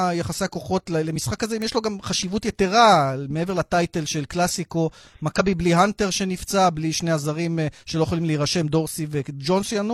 יחסי הכוחות למשחק הזה? אם יש לו גם חשיבות יתרה, מעבר לטייטל של קלאסיקו, מכבי בלי האנטר שנפצע, בלי שני הזרים אה, שלא יכולים להירשם, דורסי וג'ונס ינוחו,